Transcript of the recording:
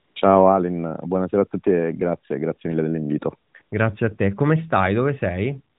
Ciao Alin, buonasera a tutti e grazie, grazie mille dell'invito. Grazie a te. Come stai? Dove sei?